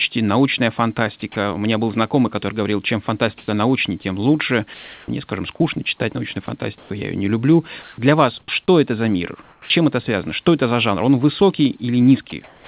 учите, научная фантастика. У меня был знакомый, который говорил, чем фантастика научнее, тем лучше. Мне, скажем, скучно читать научную фантастику, я ее не люблю. Для вас что это за мир? чем это связано? Что это за жанр? Он высокий или низкий?